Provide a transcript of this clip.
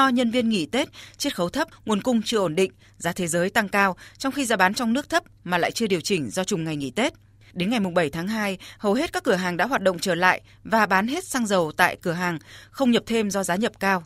nhân viên nghỉ Tết, chiết khấu thấp, nguồn cung chưa ổn định, giá thế giới tăng cao, trong khi giá bán trong nước thấp mà lại chưa điều chỉnh do trùng ngày nghỉ Tết. Đến ngày 7 tháng 2, hầu hết các cửa hàng đã hoạt động trở lại và bán hết xăng dầu tại cửa hàng, không nhập thêm do giá nhập cao,